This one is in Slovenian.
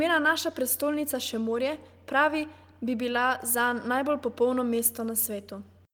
imela naša prestolnica še morje, pravi, bi bila zanj najbolj popolno mesto na svetu.